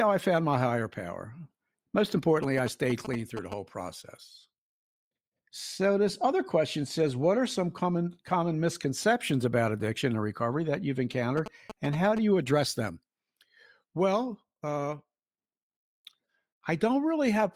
how I found my higher power. Most importantly, I stayed clean through the whole process. So this other question says, what are some common common misconceptions about addiction and recovery that you've encountered, and how do you address them? Well, uh, I don't really have